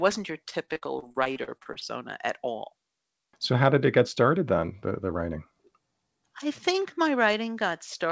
wasn't your typical writer persona at all. So how did it get started then, the, the writing? I think my writing got